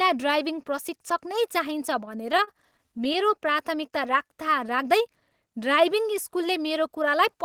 driving प्रशिक्षक नै चाहिन्छ भनेर मेरो प्राथमिकता राख्दाराख्दै ड्राइभिङ स्कुलले मेरो कुरालाई